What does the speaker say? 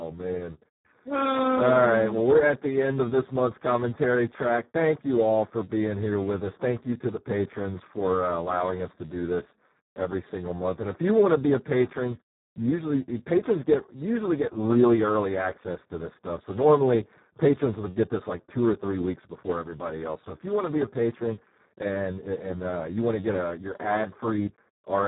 man. All right. Mm. Well, we're at the end of this month's commentary track. Thank you all for being here with us. Thank you to the patrons for uh, allowing us to do this every single month. And if you want to be a patron, usually eh, patrons get usually get really early access to this stuff. So normally patrons would get this like 2 or 3 weeks before everybody else. So if you want to be a patron and eh, and uh, you want to get a your ad-free